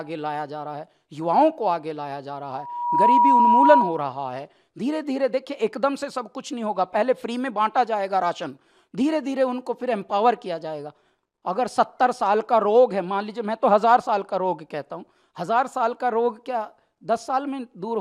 आगे लाया जा रहा है युवाओं को आगे लाया जा रहा है गरीबी उन्मूलन हो रहा है धीरे धीरे देखिए एकदम से सब कुछ नहीं होगा पहले फ्री में बांटा जाएगा राशन धीरे धीरे उनको फिर एम्पावर किया जाएगा अगर सत्तर साल का रोग है मान लीजिए मैं तो हज़ार साल का रोग कहता हूँ हज़ार साल का रोग क्या दस साल में दूर